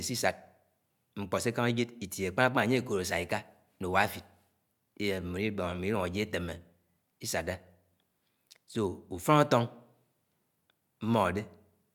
só sád mkpó sé ekàmá ejũd itie kpàná-kpàna ànyé ekóló sai-iká né ùwá-àfíd m̃bón ùũng afid èfémé isádá. so ufòn afóng mmódé